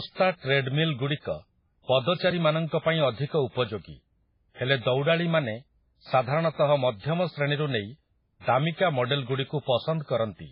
ଶସ୍ତା ଟ୍ରେଡ୍‌ମିଲ୍‌ଗୁଡ଼ିକ ପଦଚାରୀମାନଙ୍କ ପାଇଁ ଅଧିକ ଉପଯୋଗୀ, ହେଲେ ଦୌଡ଼ାଳୀମାନେ ସାଧାରଣତଃ ମଧ୍ୟମ ଶ୍ରେଣୀରୁ ନେଇ ଦାମିକା ମଡେଲଗୁଡ଼ିକୁ ପସନ୍ଦ କରନ୍ତି ।